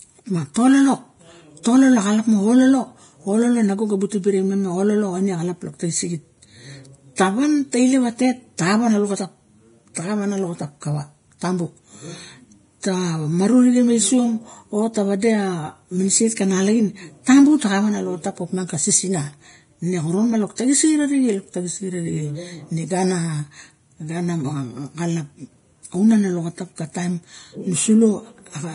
Opa ta ololo ine xalap moxa ololo ta ololo nago gabu ti ololo ne xalap lok taxisit tawan ta ilep tet ta xa wana loxotap taxa wan a loxotap kawa tambu tamaru arixem e ision o tawade a miniset kana nalaxin tabu ta wan a loxotap opa xa sisina in xoron ma lok taxisiit lok taxisixit are gana xalap unan a loxotap ka taim nu solo